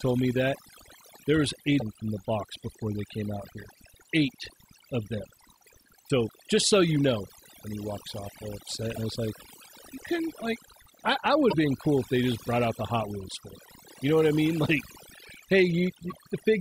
told me that, there was eight from the box before they came out here. Eight of them. So just so you know. And he walks off all upset. I was like, you couldn't, like, I, I would been cool if they just brought out the Hot Wheels for him. You know what I mean? Like, hey, you, you the figure